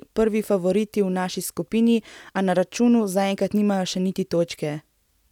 prvi favoriti v naši skupini, a na računu zaenkrat nimajo še niti točke.